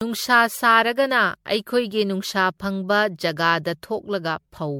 ꯅꯨꯡꯁꯥ ꯁꯥꯔꯒꯅ ꯑꯩꯈꯣꯏꯒꯤ ꯅꯨꯡꯁꯥ ꯐꯪꯕ ꯖꯒꯥꯗ ꯊꯣꯛꯂꯒ ꯐꯧꯕ꯫